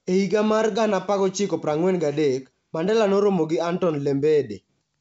E higa mar 1943, Mandela noromo gi Anton Lembede,